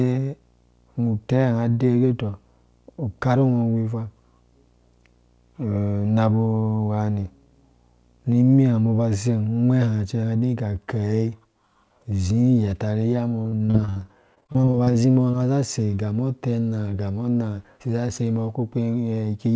adeyiwe ugɛ tɔ ukarngo wi fa unabu wani nimi hai umbɔ ba abeng ungwɛ ha cɛ ung idiki ake akei azi ighɛta ru iyambɔ una ha kuma sei ga umbɔ utɛ una ha ga umbɔ ina ha sei mɔ sermbo